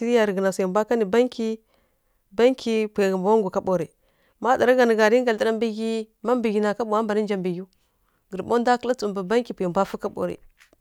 shirǝ ya swai mbwa kanǝ bankyi. Bankyi pwai mbwa nggu kaɓo rǝ. Má ɗarǝ gha nǝ gha rǝnga dlǝra mbǝ ghyi má mbǝ ghyi na kaɓo mbǝ nja mbǝ ghyiw. Ngǝɓa ndwa kǝlǝ tsǝw mbǝ bankyi pwai mbwa fǝ kaɓo rǝ.